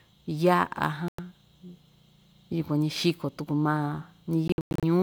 ya'a jan yukuan‑ñi xiko tuku maa ñiyɨvɨ ñuu